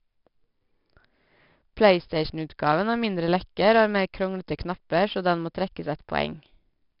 Playstationutgaven er mindre lekker og har mer kronglete knapper, så den må trekkes ett poeng.